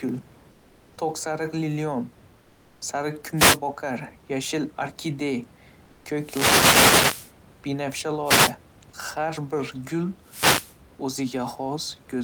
to‘q sariq – lilion, sariq – kungaboqar, yashil orkide, ko‘k – lavanda, binafsha – binafsha lola. Har bir gul o'ziga xos